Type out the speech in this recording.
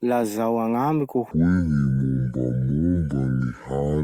Lazao agnamiko hoe gny mombamomba gny hany